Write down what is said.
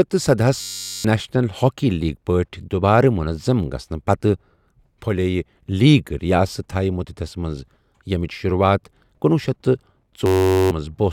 شیتھ تہٕ سداہ ہَس نیشنل ہاکی لیگ پٲٹھۍ دوبارٕ منظم گژھَنہٕ پتہٕ پھٔلیٚے لیگ ریاست ہائے متحدَس منٛز، ییٚمیٕچ شروٗعات کنۄہ شیتھ تہٕ منٛز